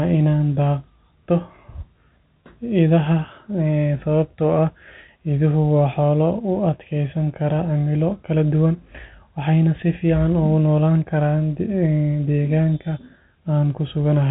inaan daaqdo idaha sababtoo ah iduhu waa xoolo u adkeysan kara cimilo kala duwan, waxayna si fiican ugu noolaan karaan deegaanka aan ku suganahay.